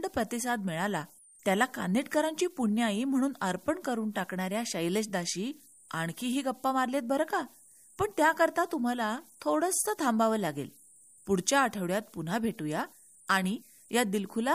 प्रतिसाद मिळाला त्याला कानेटकरांची पुण्याई म्हणून अर्पण करून टाकणाऱ्या शैलेशदाशी आणखीही गप्पा मारलेत बरं का पण त्याकरता तुम्हाला थोडंसं थांबावं लागेल पुढच्या आठवड्यात पुन्हा भेटूया आणि या दिलखुलास